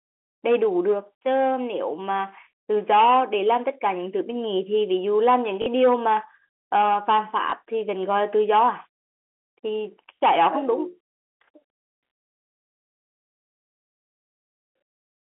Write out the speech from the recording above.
đầy đủ được chứ nếu mà tự do để làm tất cả những thứ mình nghĩ thì ví dụ làm những cái điều mà uh, phạm pháp thì vẫn gọi là tự do à thì cái đó không đúng